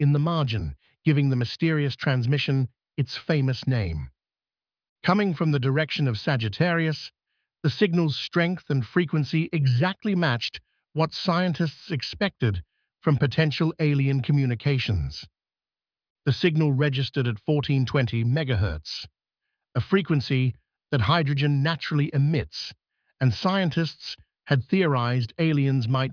in the margin, giving the mysterious transmission its famous name. Coming from the direction of Sagittarius, the signal's strength and frequency exactly matched what scientists expected from potential alien communications. The signal registered at 1420 megahertz, a frequency that hydrogen naturally emits, and scientists had theorized aliens might